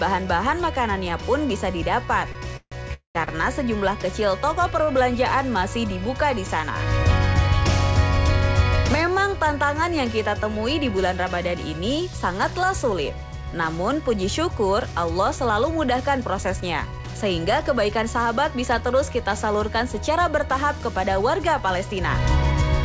Bahan-bahan makanannya pun bisa didapat, karena sejumlah kecil toko perbelanjaan masih dibuka di sana. Memang tantangan yang kita temui di bulan Ramadan ini sangatlah sulit. Namun puji syukur Allah selalu mudahkan prosesnya sehingga kebaikan sahabat bisa terus kita salurkan secara bertahap kepada warga Palestina.